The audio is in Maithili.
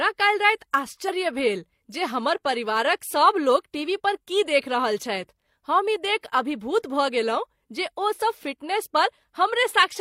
काल्हि राति आश्चर्य भेल जे हमर परिवारक सभ लोक टीवी पर की देखि रहल छथि, हम ई देखि अभिभूत भऽ गेलहुँ जे ओ सब फिटनेस पर हमरे